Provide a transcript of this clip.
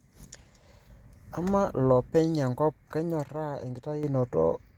Ama lopeny enkop kenyoraa enkitayunoto